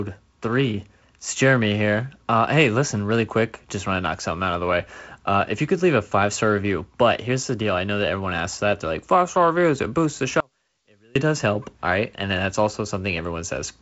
3. It's Jeremy here. Uh, hey, listen, really quick, just want to knock something out of the way. Uh, if you could leave a five star review, but here's the deal I know that everyone asks that. They're like, five star reviews, it boosts the show. does help, all right? And then that's also something everyone says,